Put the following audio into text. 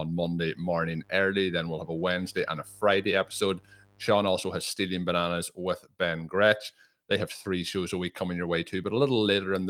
on Monday morning early. Then we'll have a Wednesday and a Friday episode. Shawn also has Stadium Bananas with Ben Gretch. They have three shows a week coming your way too, but a little later in